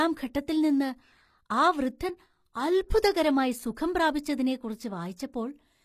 ഘട്ടത്തിൽ നിന്ന് ആ വൃദ്ധന്‍ അത്ഭുതകരമായി സുഖം പ്രാപിച്ചതിനെക്കുറിച്ച് വായിച്ചപ്പോൾ